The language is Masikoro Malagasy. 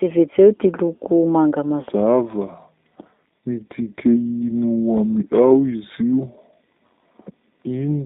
Vetsivetseo ty loko manga mazava. Midika ino amy ao izy io? Ino